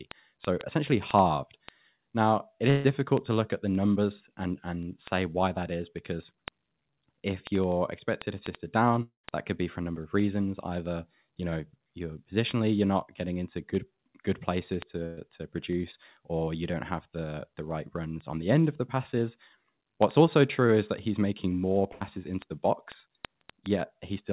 So essentially halved. Now, it is difficult to look at the numbers and, and say why that is because if your expected assist are down, that could be for a number of reasons. Either, you know, you're positionally, you're not getting into good good places to to produce, or you don't have the the right runs on the end of the passes. What's also true is that he's making more passes into the box, yet he still has